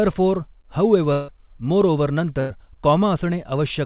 therefore however moreover नंतर comma असणे आवश्यक